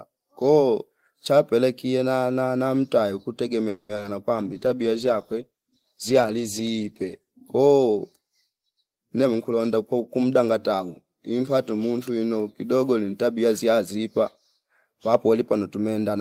ko chapeliki kie na- na- na- namtayo kutegemeana na kwamba itabia zshakwe zializi ziipe koo ne mkulonda kwa ukumdaa ngatau impa tumuntu wino kidogo ni tabia ziyazipa wapo lipo notumeenda